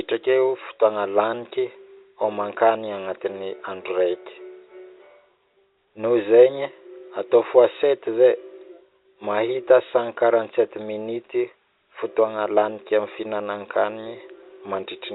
akeo fotoagna laniko agnatiny andro raiky, noho zaigny atao fois sept zay mahita cent quarante sept minity fotoagna laniky amin'ny finanankanigny mandritrin